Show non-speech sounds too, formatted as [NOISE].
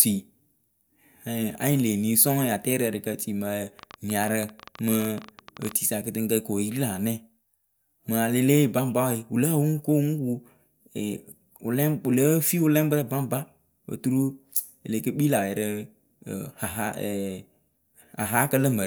anyɩŋ le enii sɔŋ ya tɛɛ rɨ ǝrɨkǝ tui mɨ ǝyǝ niarǝ mɨ otuisa kɨtɨŋkǝ ko yɨ ri lä anɛŋ. mɨŋ a la lée yee baŋba we wɨ lǝ́ǝ pǝ wɨ ko wɨŋ ku [HESITATION] wɨ lée fii wɨlɛŋkpǝrɛ baŋba oturu e le ke kpii lä wɛ rɨ [HESITATION] haha [HESITATION] ahaakǝ lǝ mǝrǝ